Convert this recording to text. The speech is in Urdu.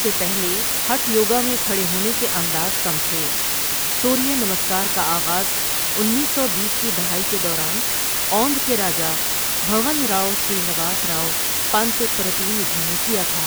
سے پہلے، ہٹھ یوگا میں کھڑے ہونے کے انداز کم تھے، سوریہ نمسکار کا آغازانیس سو بیس کی دہائی کے دوران اوندھ کے راجا بھون راؤ شرینواس راؤ پنت پرتیندھی نے کیا تھا۔